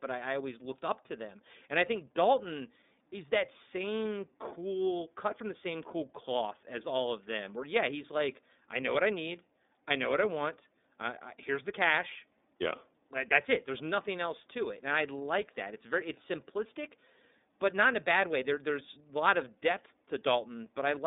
but I, I always looked up to them, and I think Dalton is that same cool cut from the same cool cloth as all of them. Where yeah, he's like, I know what I need, I know what I want. Uh, here's the cash. Yeah. Like, that's it. There's nothing else to it, and I like that. It's very it's simplistic, but not in a bad way. There there's a lot of depth to Dalton, but I